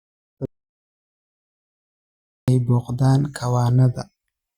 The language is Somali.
Dad inay booqdaan kawaannada.